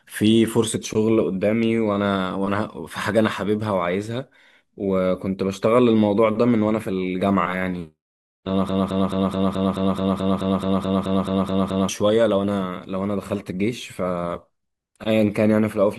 في فرصه شغل قدامي وانا وانا في حاجه انا حاببها وعايزها وكنت بشتغل الموضوع ده من وانا في الجامعه يعني انا شويه لو انا لو انا دخلت الجيش فايا كان يعني في الاول وفي